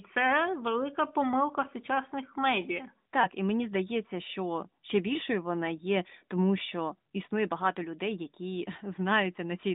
це велика помилка сучасних медіа. Так, і мені здається, що ще більшою вона є, тому що існує багато людей, які знаються на цій